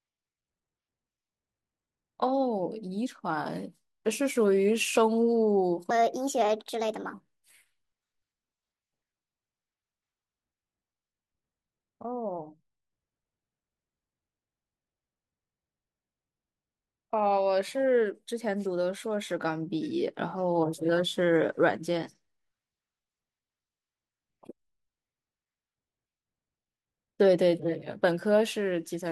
哦，遗传是属于生物和医学之类的吗？哦，哦，我是之前读的硕士刚毕业，然后我学的是软件。对对对，本科是计算